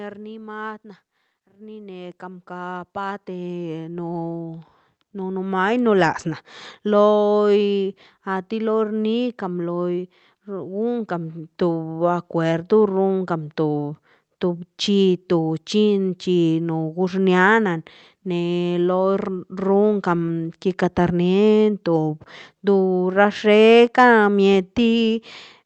termi mada nirne kam kam apate no nono maildolas na loi a ti lor ni kam loi runkan tob acuerdo dumkan tu to bc̱hi to kin chi no gox niana le no runkan kika tarnien tob to xaxe kan mieti